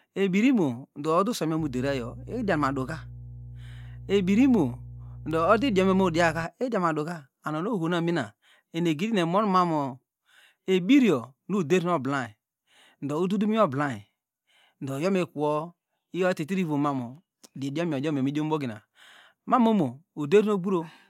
ebir imo ndo udeusomyo muderayo idiamaduka ebir imo do ode idiom yomudiaka idiamaduka ohon namina eniegidionmanu ebirgo nu uder noblainy ndo ududunwi oblamy do iyo mikwo etitirivom manu didioma idiomigo midiobogi na mamonu nder nu ogbro